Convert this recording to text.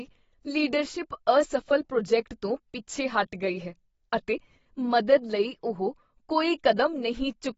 leadership ਅਸਫ਼ਲ project ਤੋਂ ਪਿੱਛੇ ਹਟ ਗਈ ਹੈ ਅਤੇ ਮਦਦ ਲਈ ਉਹ ਕੋਈ ਕਦਮ ਨਹੀਂ ਚੁੱਕ